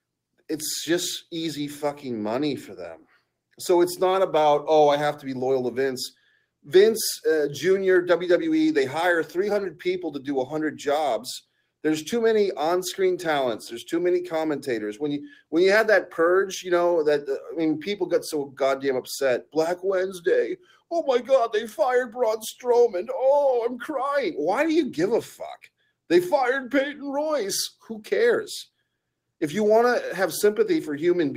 It's just easy fucking money for them. So it's not about, oh, I have to be loyal to Vince. Vince uh, Jr., WWE, they hire 300 people to do 100 jobs there's too many on-screen talents. There's too many commentators. When you when you had that purge, you know that uh, I mean, people got so goddamn upset. Black Wednesday. Oh my God, they fired Braun Strowman. Oh, I'm crying. Why do you give a fuck? They fired Peyton Royce. Who cares? If you want to have sympathy for human